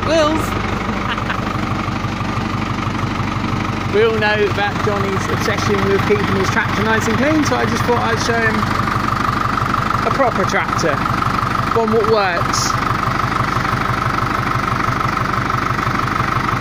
wheels. we all know about Johnny's obsession with keeping his tractor nice and clean, so I just thought I'd show him a proper tractor, one that works.